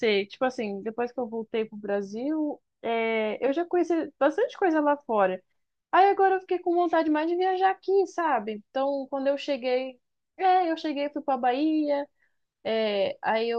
tipo assim, depois que eu voltei pro Brasil, é, eu já conheci bastante coisa lá fora. Aí agora eu fiquei com vontade mais de viajar aqui, sabe? Então, quando eu cheguei, é, eu cheguei, fui pra Bahia, é, aí